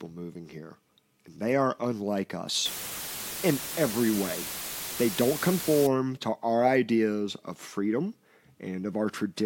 moving here they are unlike us in every way. They don't conform to our ideas of freedom and of our